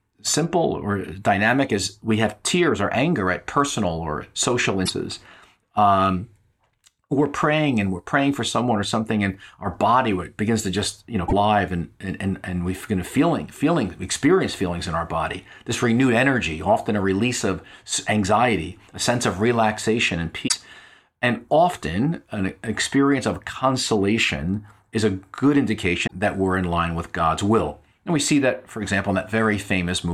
simple or dynamic as we have tears or anger at personal or social injustices. Um, we're praying and we're praying for someone or something and our body begins to just you know alive and and and we're going to feeling feeling experience feelings in our body this renewed energy often a release of anxiety a sense of relaxation and peace and often an experience of consolation is a good indication that we're in line with God's will and we see that for example in that very famous